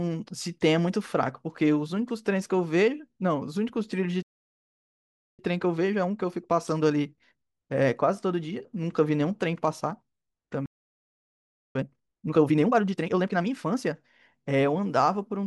não, se tem é muito fraco, porque os únicos trens que eu vejo, não, os únicos trilhos de trem que eu vejo é um que eu fico passando ali é, quase todo dia, nunca vi nenhum trem passar também. Nunca ouvi nenhum barulho de trem. Eu lembro que na minha infância, é, eu andava por um